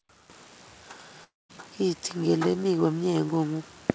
kiityini kele imi komie eng kotng'ung